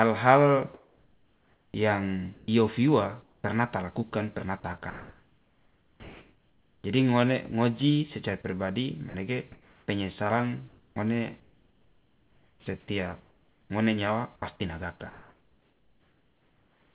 hal- hal yang i ofi ua pernah ta lakukan, pernah ta akana nege, jadi ngone ngoji secara pribadi manege penyesalan ngone setiap ngone nyawa pasti nagaka,